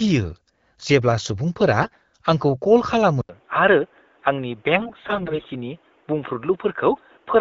गियो जेब्ला सुबुंफोरा आंखौ कल खालामो आरो आंनि बेंक सानरिखिनि बुंफ्रुदलुफोरखौ